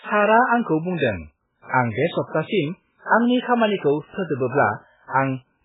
सारआ आंखौ बुंदों, आं बे सप्तासिम आंनि खामानिखौ फोजोबोब्ला आं